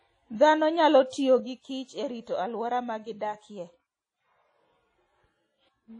Dhano nyalo tiyo gi kich e rito alwora ma gidakie.